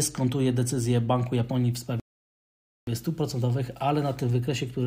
dyskontuje decyzję Banku Japonii w sprawie stóp procentowych, ale na tym wykresie, który